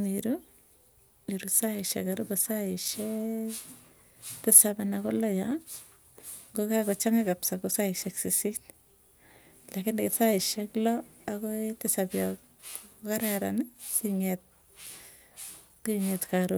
iruu iruu saisyek karipu saisyek tisap ana ko loo yoo ngokakochang'a kapsa ko saisyek sisit. Lakini saisyek loo, akoi tisap yoo kokararani sing'et sing'et karon